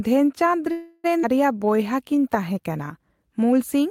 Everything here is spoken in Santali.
ᱫᱷᱮᱱᱪᱟᱸᱰᱽ ᱨᱮᱱ ᱵᱟᱨᱭᱟ ᱵᱚᱭᱦᱟ ᱠᱤᱱ ᱛᱟᱸᱦᱮ ᱠᱟᱱᱟ ᱼ ᱢᱩᱞ ᱥᱤᱝ